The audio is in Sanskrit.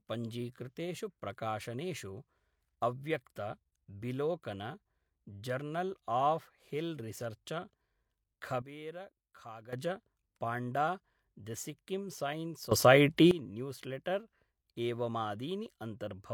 पञ्जीकृतेषु प्रकाशनेषु अव्यक्त, बिलोकन, जर्नल् आफ् हिल् रिसर्च, खबेर खागज, पाण्डा, the Sikkim science society newsletter एवमादीनि अन्तर्भवन्ति।